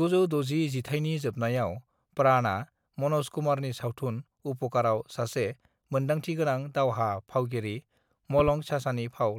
"1960 जिथाइनि जोबनायाव, प्राणआ मनोज कुमारनि सावथुन उपकरआव सासे मोनदांथिगोनां दावहा फावगिरि मलंग चाचानि फाव